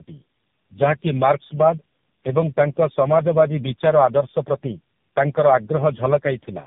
ଯାହାକି 'ମାର୍କ୍ସବାଦ' ଏବଂ ତାଙ୍କ ସମାଜବାଦୀ ବିଚାର ଆଦର୍ଶ ପ୍ରତି ତାଙ୍କର ଆଗ୍ରହ ଝଲକାଇଥିଲା ।